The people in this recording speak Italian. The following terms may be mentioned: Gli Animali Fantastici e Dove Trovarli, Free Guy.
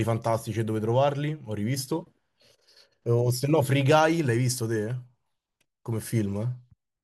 Fantastici e Dove Trovarli, ho rivisto. Eh, O se no Free Guy, l'hai visto te? Come film? eh?